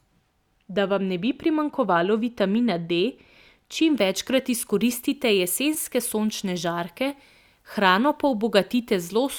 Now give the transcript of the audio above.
Da vam ne bi primanjkovalo vitamina D, čim večkrat izkoristite jesenske sončne žarke, hrano pa obogatite z